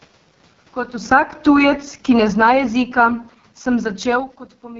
Kot vsak tujec, ki ne zna jezika, sem začel kot